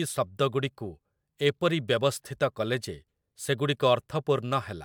ଶବ୍ଦଗୁଡ଼ିକୁ ଏପରି ବ୍ୟବସ୍ଥିତ କଲେ ଯେ ସେଗୁଡ଼ିକ ଅର୍ଥପୂର୍ଣ୍ଣ ହେଲା